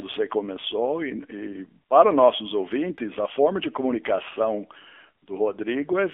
você começou. E, e para nossos ouvintes, a forma de comunicação do Rodrigo é